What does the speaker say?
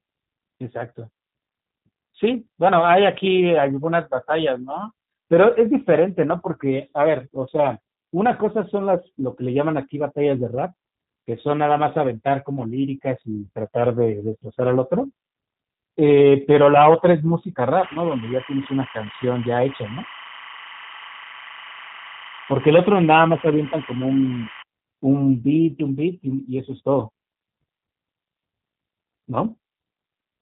Exacto. Sí, bueno, hay aquí algunas batallas, ¿no? Pero es diferente, ¿no? Porque, a ver, o sea, una cosa son las, lo que le llaman aquí batallas de rap, que son nada más aventar como líricas y tratar de destrozar al otro. eh, pero la otra es música rap, ¿no? Donde ya tienes una canción ya hecha, ¿no? Porque el otro nada más avientan como un, un beat, un beat y, y eso es todo, ¿no?